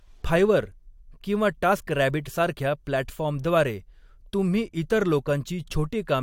फायवर किंवा टास्करॅबिट सारख्या प्लॅटफॉर्मद्वारे, तुम्ही इतर लोकांची छोटी कामे